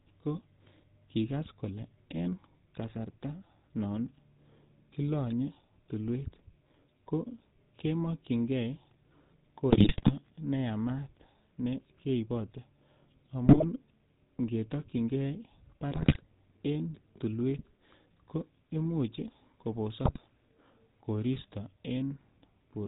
kokikas kole en kasarta non kilanye tulwet ko kemokyinge koristo neyamat nekeibote amun ngetokyingee parak en tulwet ko imuch kobosok koristo en tulwet